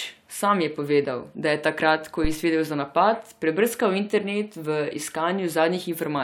sam je povedal, da je takrat, ko je izvedel za napad, prebrskal internet v iskanju zadnjih informacij.